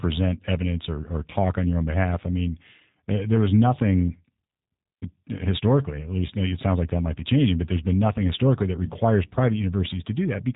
present evidence or, or talk on your own behalf. I mean, uh, there was nothing uh, historically, at least uh, it sounds like that might be changing, but there's been nothing historically that requires private universities to do that